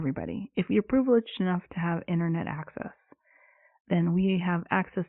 everybody, if you're privileged enough to have internet access, then we have access